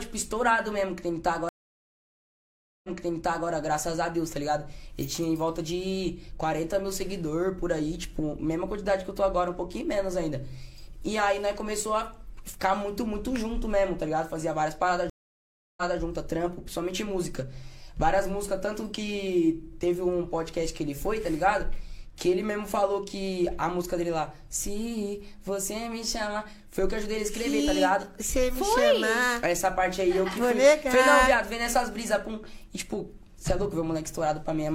tipo, estourado mesmo, que tem que estar tá agora, graças a Deus, tá ligado? Ele tinha em volta de 40 mil seguidores por aí, tipo, mesma quantidade que eu tô agora, um pouquinho menos ainda. E aí, nós né, começou a ficar muito, muito junto mesmo, tá ligado? Fazia várias paradas junto, trampo, principalmente música. Várias músicas, tanto que teve um podcast que ele foi, tá ligado? Que ele mesmo falou que a música dele lá, se você me chamar, foi o que ajudei ele a escrever, tá se tá ligado? Você me foi. chamar. Essa parte aí eu que foi fui. Negar. não, viado, vem nessas brisas, pum. E tipo, você é louco, ver o moleque estourado pra mim é